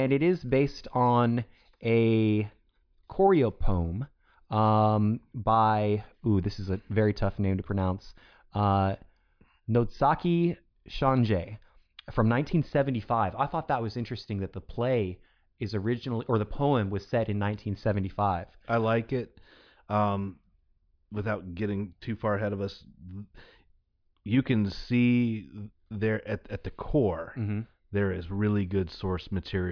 it is based on a Choreopoem um, by, ooh, this is a very tough name to pronounce, uh, Ntozake Shange from 1975. I thought that was interesting that the play is originally, or the poem was set in 1975. I like it. Um, without getting too far ahead of us, you can see there at, at the core, mm-hmm. there is really good source material